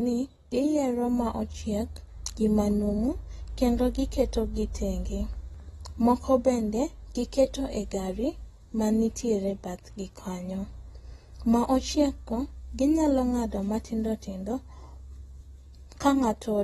giyiero maochiek gi manumu kendo gi ketogi tenge moko bende giketo egari manitiere ebathgi kanyo. Ma ochiekgo ginyalo ng'ado matindo tindo ka ng'ato